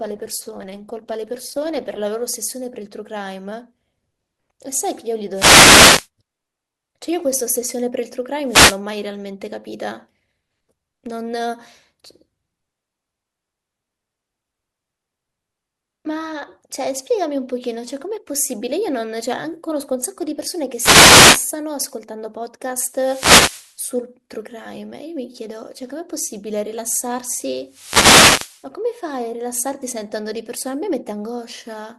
le persone, incolpa le persone per la loro ossessione per il true crime. E sai che io gli do ragione. Cioè io questa ossessione per il true crime non l'ho mai realmente capita. Non... c- Ma, cioè, spiegami un pochino, cioè, com'è possibile? Io non... Cioè, an- conosco un sacco di persone che si rilassano ascoltando podcast sul true crime. E io mi chiedo, cioè, com'è possibile rilassarsi? Ma come fai a rilassarti sentendo di persone? A me mette angoscia.